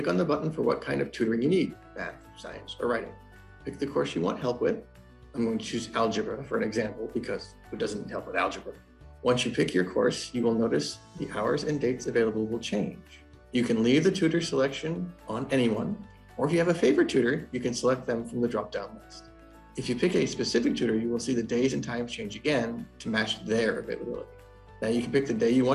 on the button for what kind of tutoring you need, math, science, or writing. Pick the course you want help with. I'm going to choose algebra for an example because who doesn't need help with algebra? Once you pick your course, you will notice the hours and dates available will change. You can leave the tutor selection on anyone, or if you have a favorite tutor, you can select them from the drop-down list. If you pick a specific tutor, you will see the days and times change again to match their availability. Now you can pick the day you want